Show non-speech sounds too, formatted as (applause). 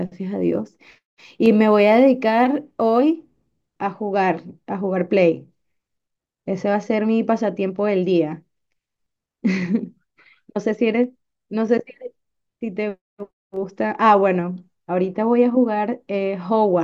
gracias a Dios. Y me voy a dedicar hoy a jugar, a jugar Play. Ese va a ser mi pasatiempo del día. (laughs) No sé si eres, no sé si, si te gusta. Ah, bueno, ahorita voy a jugar eh, Hogwarts.